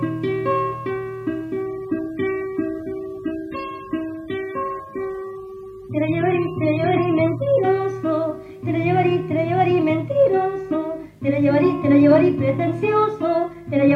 te la llevaré, te la llevaré mentiroso, te la llevaré, te la llevaré mentiroso, te la llevaré, te la llevaré pretencioso, te la